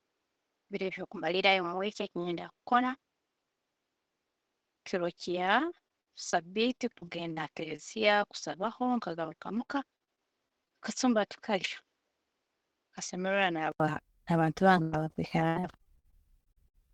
Ebiro ebyokumalirrayo omwezi eki nyenda kukora kiro kya sabiiti kugenda ha kereziya kusabaho nkagaruka omuka, nkacumba tukarya, nkasemererwa n'aba- n'abantu bange abu nkwikara nabo.